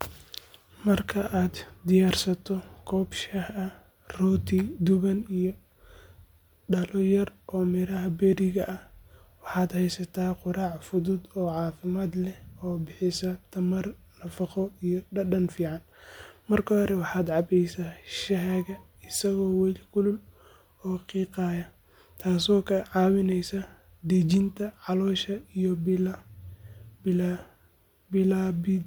Marka aad diyaarsato koob shaah ah, rooti duban iyo dhalo yar oo miraha berriga ah, waxaad haysataa quraac fudud oo caafimaad leh oo bixisa tamar, nafaqo iyo dhadhan fiican. Marka hore, waxaad cabaysaa shaahaaga isagoo weli kulul oo qiiqaya, taasoo kaa caawinaysa dejinta caloosha iyo bilaabidda